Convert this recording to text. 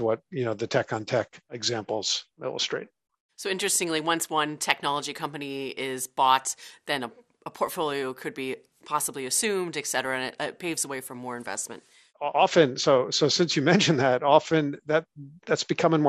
what, you know, the tech on tech examples illustrate. So interestingly, once one technology company is bought, then a, a portfolio could be possibly assumed, et cetera, and it, it paves the way for more investment often so so since you mentioned that often that that's becoming more